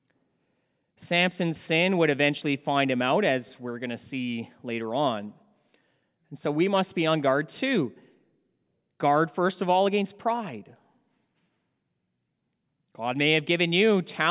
Samson's sin would eventually find him out, as we're going to see later on. And so we must be on guard too. Guard, first of all, against pride. God may have given you